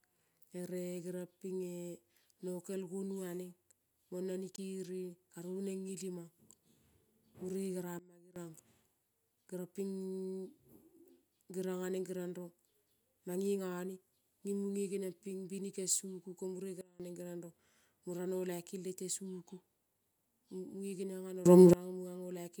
Ere geriong pinge nokel gonu aneng mona ni kerie karou neng ngelimang. Mure gerama gerionga. geroping gerang aneng gerong rong. Mange ngane ning munge geniong ping binikel suku ko mure geriong aneng geriong rong mura no laiki lete suku. Munge geniong ano rong mura munga ngo laiki